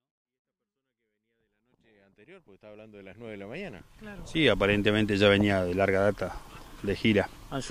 ¿no? Y esta persona que venía de la noche anterior, porque estaba hablando de las 9 de la mañana. Claro. Sí, aparentemente ya venía de larga data de gira. ¿Han